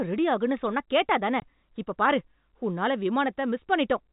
Ready ஆகுன்னு சொன்னா கேட்டா தான! இப்போ பாரு, உன்னால விமானத்த மிஸ் பண்ணிட்டோம்!